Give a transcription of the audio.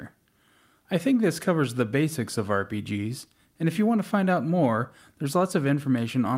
I think this covers the basics of RPGs, and if you want to find out more, there's lots of information